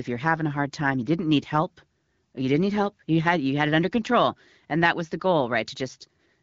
if you're having a hard time. You didn't need help. You didn't need help. You had you had it under control, and that was the goal, right? To just